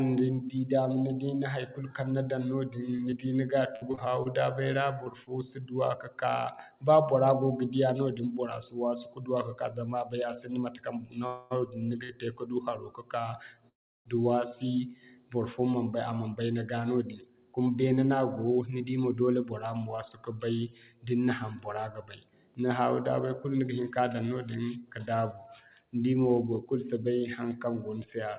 da ni di daama ni di ni haikulu kaŋ ni daŋ noodin ni di ni ga tugu haawu-daabay ra barfo si duwa ka'ka, ba bora go ga duwa noodin bora si waasi ka duwa ka'ka zama a bay a sinda matekaŋ noodin ni ga te ka du haro ka'ka da waasi. Barfo man bay a man bay ni ga noodin kuma beene no a go ni di mo doole bor ma wasu ka bay da ni na ham bora ga bay ni haawu-daabay kulu ni ga hin ka daŋ noodin ka daabu ni di mo baikulu si bay haŋkaŋ go ni se a